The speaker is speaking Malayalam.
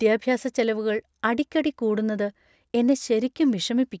വിദ്യാഭ്യാസച്ചെലവുകൾ അടിക്കടി കൂടുന്നത് എന്നെ ശരിക്കും വിഷമിപ്പിക്കുന്നു.